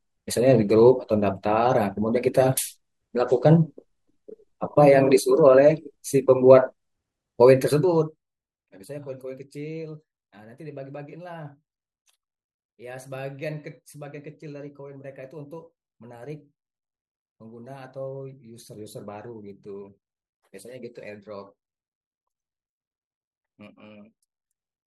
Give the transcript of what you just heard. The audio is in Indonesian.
misalnya di grup atau daftar. Nah, kemudian kita melakukan apa yang disuruh oleh si pembuat koin tersebut. Nah, misalnya koin-koin kecil, nah nanti dibagi-bagiin lah. Ya sebagian ke, sebagian kecil dari koin mereka itu untuk menarik pengguna atau user-user baru gitu. Biasanya gitu airdrop. Mm-mm.